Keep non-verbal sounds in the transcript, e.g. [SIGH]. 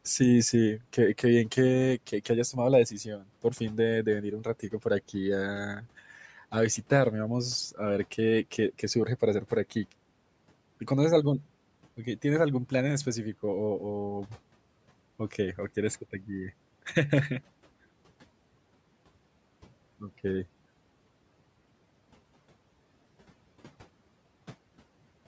sí, sí, qué, qué bien que, que, que hayas tomado la decisión por fin de, de venir un ratico por aquí a, a visitarme. Vamos a ver qué, qué, qué surge para hacer por aquí. ¿Conoces algún, ok, ¿tienes algún plan en específico o, o, ok, o quieres que te guíe? [LAUGHS] Ok,